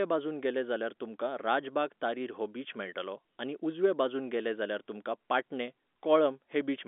वाटेन गेले जाल्यार तुमकां राजबाग तारीर हो बीच मेळटलो आनी उजव्या वाटेन गेले जाल्यार तुमकां पाटणें, कोळम हे बीच